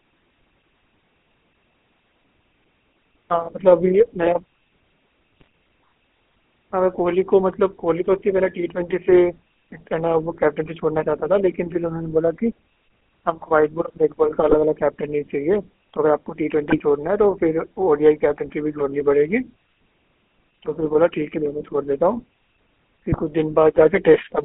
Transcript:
हाँ मतलब अभी नया अगर कोहली को मतलब कोहली तो अच्छी तरह टी ट्वेंटी से है ना वो कैप्टनसी छोड़ना चाहता था लेकिन फिर उन्होंने बोला कि हमको व्हाइट बॉल और रेड बॉल का अलग अलग कैप्टन नहीं चाहिए तो अगर आपको टी ट्वेंटी छोड़ना है तो फिर ओडीआई कैप्टनसी भी छोड़नी पड़ेगी तो फिर बोला ठीक है दोनों छोड़ देता हूँ फिर कुछ दिन बाद जाके टेस्ट का